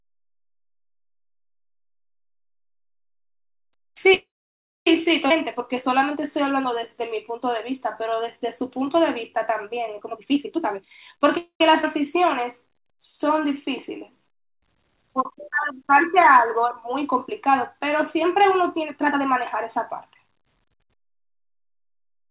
Sí, sí, totalmente, porque solamente estoy hablando desde mi punto de vista, pero desde su punto de vista también es como difícil, tú sabes, porque las transiciones son difíciles. Porque adaptarse a algo es muy complicado, pero siempre uno tiene, trata de manejar esa parte.